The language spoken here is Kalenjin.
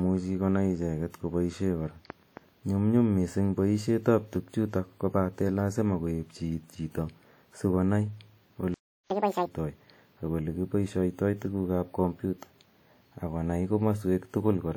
muchi konai icheget kopaishe kora. Nyumnyum missing' poishetap tugchuutok kopate lasima koepchi iit chito sikonai ole kipaishaitai tuguuk ap kompyuta akonai komasweek tugul kora